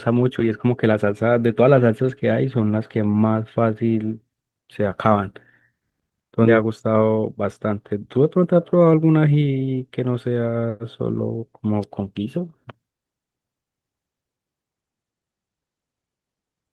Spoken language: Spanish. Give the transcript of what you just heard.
mucho y es como que la salsa, de todas las salsas que hay, son las que más fácil se acaban. Entonces ha gustado bastante. ¿Tú de pronto has probado algún ají que no sea solo como con guiso?